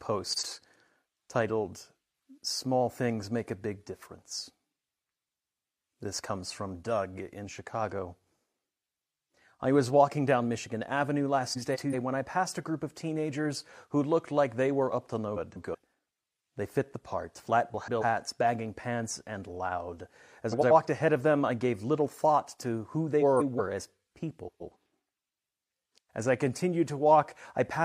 HuffPost titled Small Things Make a Big Difference. This comes from Doug in Chicago. I was walking down Michigan Avenue last Tuesday when I passed a group of teenagers who looked like they were up to no good. They fit the part: flat bill hats, bagging pants, and loud. As I walked ahead of them, I gave little thought to who they were as people. As I continued to walk, I passed